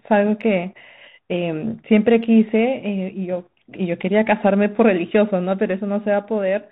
algo que em, siempre quise eh, y yo, y yo quería casarme por religioso, ¿no? Pero eso no se va a poder.